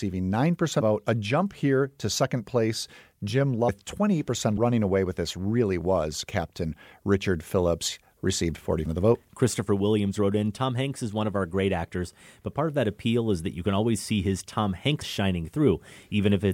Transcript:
receiving 9% vote, a jump here to second place. Jim Lovell with 28% of running away with this really was Captain Richard Phillips received 45% of the vote. Christopher Williams wrote in Tom Hanks is one of our great actors, but part of that appeal is that you can always see his Tom Hanksness shining through, even if